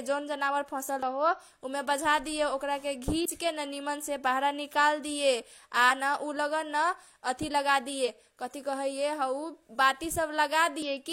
जौन जनावर फसल रहो उमे बझादिए । ओकरा के घिचकेन निमनसे बाहरा निकाल दिए। आ न उ लगन न अथी कथी कहैए हौ बाती सब लगा दिए